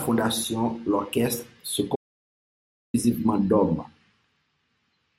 fondation, l'orchestre se exclusivement d'hommes.